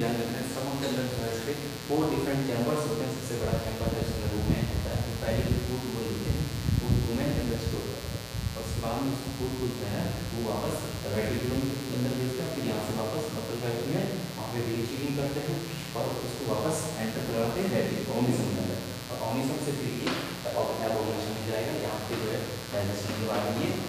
ध्यान रखना है स्टमक के अंदर जो है इसके फोर डिफरेंट चैम्बर्स होते हैं सबसे बड़ा चैम्बर है इसके अंदर वुमेन होता है तो पहले जो फूड वो लेते हैं वो वुमेन के अंदर स्टोर करते हैं और उसके बाद में उस फूड को जो है वो वापस रेटिकुलम के अंदर भेजते हैं फिर यहाँ से वापस बकल करती है वहाँ पे रीचीविंग करते हैं और उसको वापस एंटर कराते हैं रेटिक ओमिसम के अंदर और ऑमिसम से फिर ये एबोमेशन में जाएगा यहाँ पे जो है डाइजेशन के बाद ये